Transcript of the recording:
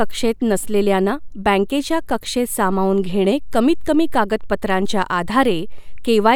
कक्षेत नसलेल्याना बँकेच्या कक्षेत सामावून घेणे कमीतकमी कागदपत्रांच्या आधारे, केवायसी,